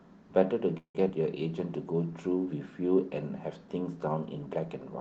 better to get your agent to go through with you and have things down in black and white